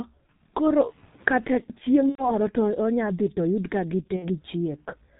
koro kata chieng' moro to onya dhi toyud kagite gichiek.